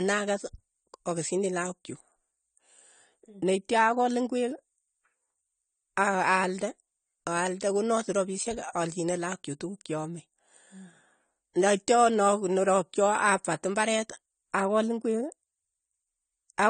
anakees, akeschini lakook chuuk, netya akool ingwek, aalde, aalde konot rapishek aalchine lakok chuuk tukuk che ame, netya nakorokcho apaat imbaret akool ingwek,